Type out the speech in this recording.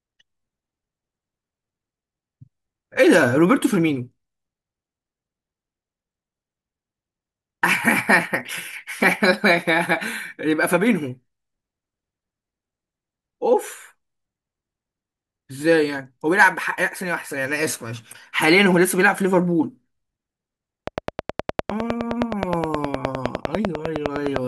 إيه ده روبرتو فيرمينو يبقى فابينهو أوف إزاي يعني هو بيلعب بحق أحسن وأحسن يعني أنا آسف معلش حاليا هو لسه بيلعب في ليفربول اه ايوه ايوه ايوه